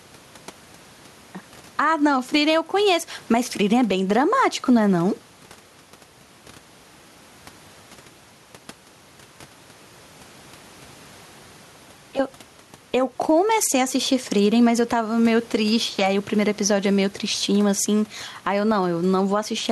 Ah, não, Frieren eu conheço. Mas Frieren é bem dramático, não é não? Eu, eu comecei a assistir Frieren, mas eu tava meio triste. Aí o primeiro episódio é meio tristinho, assim. Aí eu, não, eu não vou assistir